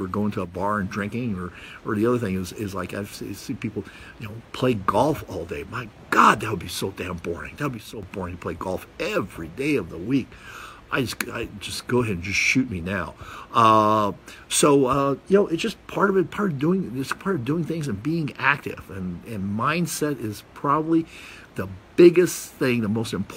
going to a bar and drinking. Or, or the other thing is, is like I've seen people, you know, play golf all day. My God, that would be so damn boring. That would be so boring to play golf every day of the week. I just, I just go ahead and just shoot me now. Uh, so uh, you know, it's just part of it. Part of doing it's part of doing things and being active. And and mindset is probably the biggest thing, the most